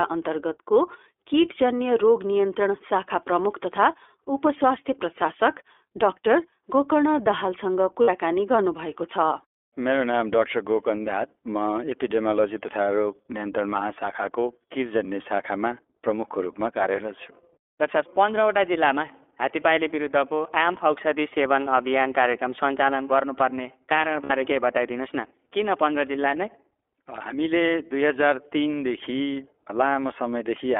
अन्तर्गतको किटजन्य रोग नियन्त्रण शाखा प्रमुख तथा उपस्वास्थ्य प्रशासक डाक्टर गोकर्ण दाहालसँग कुराकानी गर्नुभएको छ मेरो नाम डाक्टर गोकर्ण दात म एपिडेमोलोजी तथा रोग नियन्त्रण महाशाखाको किटजन्य शाखामा प्रमुखको रूपमा कार्यरत छु डाक्टर साहब पन्ध्रवटा जिल्लामा हात्तीपाइले विरुद्धको आम औषधि सेवन अभियान कार्यक्रम सञ्चालन गर्नुपर्ने कारणबारे केही बताइदिनुहोस् न किन पन्ध्र जिल्ला नै हामीले दुई हजार तिनदेखि लामो समयदेखि